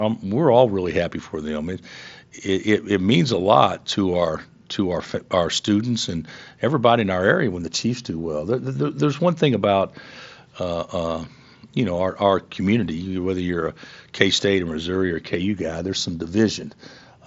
we're all really happy for them. It, it, it means a lot to our to our our students and everybody in our area when the Chiefs do well. There, there, there's one thing about. Uh, uh, you know, our, our community, whether you're a K State or Missouri or KU guy, there's some division.